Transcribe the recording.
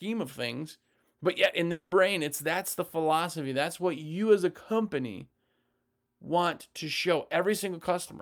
of things, but yet in brain, it's that's the philosophy. That's what you as a company want to show every single customer.